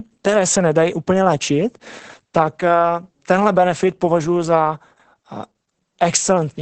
které se nedají úplně léčit, tak eh, tenhle benefit považuji za eh, excelentní.